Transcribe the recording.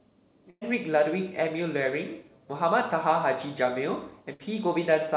Heinrich Ludwig Emil Luering Mohamed Taha Haji Jamil and P Govindasamy